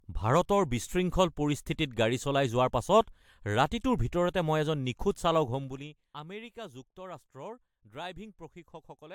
ভাৰতৰ বিশৃংখল পৰিস্থিতিত গাড়ী চলাই যোৱাৰ পাছত ৰাতিটোৰ ভিতৰতে মই এজন নিখুঁত চালক হ'ম বুলি আমেৰিকা যুক্তৰাষ্ট্ৰৰ ড্ৰাইভিং প্ৰশিক্ষকসকলে